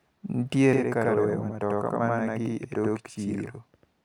Nitiere kar weyo mtoka mana gi etok chiro.